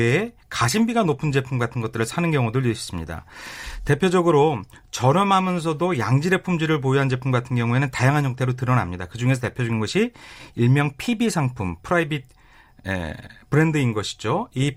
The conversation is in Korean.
외에 가심비가 높은 제품 같은 것들을 사는 경우도 있습니다. 대표적으로 저렴하면서도 양질의 품질을 보유한 제품 같은 경우에는 다양한 형태로 드러납니다. 그중에서 대표적인 것이 일명 PB 상품, 프라이빗 예, 브랜드인 것이죠. 이